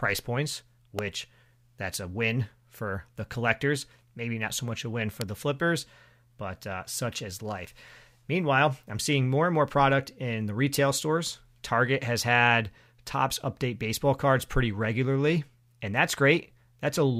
price points, which that's a win for the collectors. Maybe not so much a win for the flippers, but uh, such is life. Meanwhile, I'm seeing more and more product in the retail stores. Target has had Topps update baseball cards pretty regularly, and that's great that's a